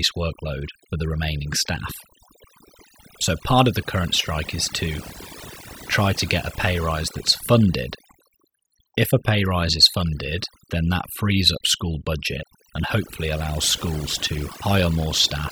workload for the remaining staff. So part of the current strike is to try to get a pay rise that's funded. If a pay rise is funded, then that frees up school budget and hopefully allows schools to hire more staff